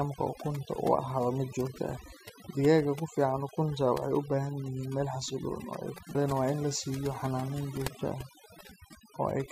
ukunta u ahaado mid joogto ah. Digaagga ku fiican ukunta waxay u baahan yihiin meel xasilloon oo ay ku kalena waa in la siiyo xanaaneyn joogto ah oo ay